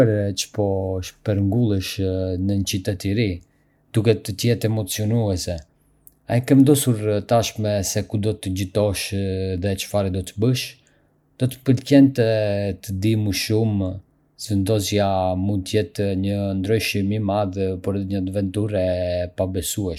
që po shpërngulesh në një qytet të ri... duhet të jetë emocionuese! A e ke vendosur tashmë se ku do të jetosh dhe çfarë do të bësh? Do të më pëlqente të di më shumë, zhvendosja mund të jetë një ndryshim i madh, por edhe një aventurë e pabesueshme.